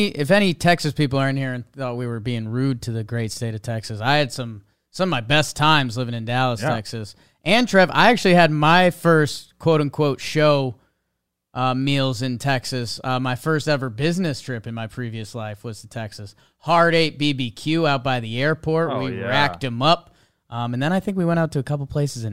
if any Texas people are in here and thought we were being rude to the great state of Texas, I had some some of my best times living in Dallas, yeah. Texas. And Trev, I actually had my first quote unquote show uh, meals in Texas. Uh, my first ever business trip in my previous life was to Texas. Hard Eight BBQ out by the airport. Oh, we yeah. racked them up. Um, and then I think we went out to a couple places in